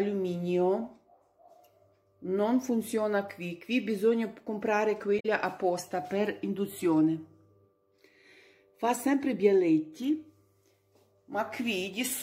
alluminio, non funziona qui qui bisogna comprare quella apposta per induzione fa sempre bialetti, ma qui di